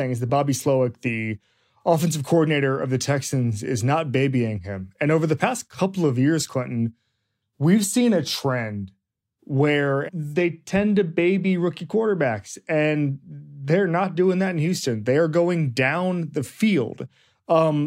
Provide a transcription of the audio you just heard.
thing is that Bobby Slowik, the offensive coordinator of the Texans is not babying him. And over the past couple of years, Clinton, we've seen a trend where they tend to baby rookie quarterbacks, and they're not doing that in Houston. They are going down the field. Um,